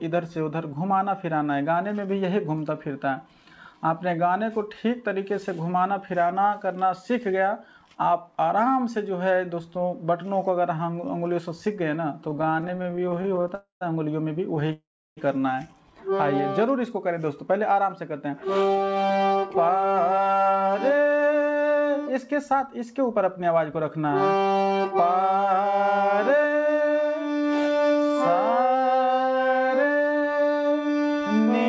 इधर से उधर घुमाना फिराना है गाने में भी यही घूमता फिरता है आपने गाने को ठीक तरीके से घुमाना फिराना करना सीख गया आप आराम से जो है दोस्तों बटनों को अगर हम उंगलियों से सीख गए ना तो गाने में भी वही होता है उंगलियों में भी वही करना है आइए जरूर इसको करें दोस्तों पहले आराम से करते हैं पारे इसके साथ इसके ऊपर अपनी आवाज को रखना है पारे